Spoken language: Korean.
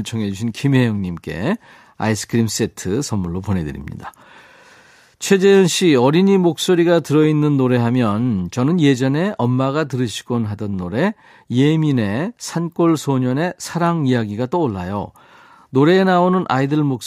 청해주신 김혜영님께 아이스크림 세트 선물로 보내드립니다. 최재현 씨 어린이 목소리가 들어있는 노래 하면 저는 예전에 엄마가 들으시곤 하던 노래 예민의 산골 소년의 사랑 이야기가 떠올라요. 노래에 나오는 아이들